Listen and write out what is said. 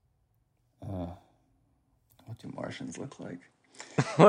Uh, what do Martians look like?